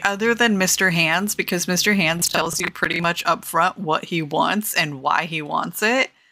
other than Mr. Hands, because Mr. Hands tells you pretty much up front what he wants and why he wants it.